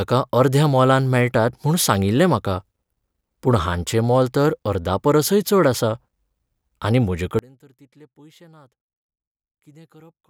अर्द्या मोलान मेळटात म्हूण सांगिल्लें म्हाका. पूण हांचें मोल तर अर्दापरसय चड आसा. आनी म्हजेकडेन तर तितले पयशे नात. कितें करप